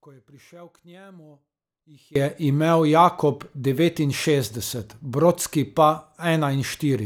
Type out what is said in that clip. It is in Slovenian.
je imel Jakob devetinšestdeset, Brodski pa enainštirideset.